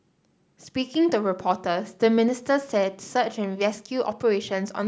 speaking to reporters the Minister said search and rescue operations on